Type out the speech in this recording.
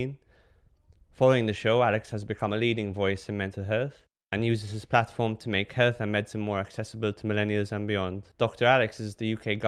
Following the show, Alex has become a leading voice in mental health and uses his platform to make health and medicine more accessible to millennials and beyond. Dr. Alex is the UK